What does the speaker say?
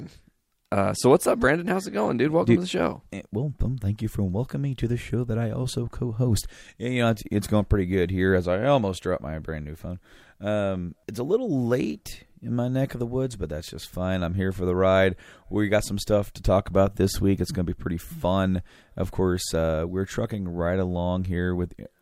Uh, so what's up, Brandon? How's it going, dude? Welcome dude, to the show. Eh, well, thank you for welcoming to the show that I also co-host. you know, it's, it's going pretty good here as I almost dropped my brand new phone. Um, it's a little late in my neck of the woods, but that's just fine. I'm here for the ride. We got some stuff to talk about this week. It's going to be pretty fun. Of course, uh, we're trucking right along here with